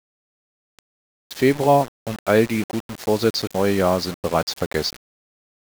ist Februar und all die guten Vorsätze fürs neue Jahr sind bereits vergessen.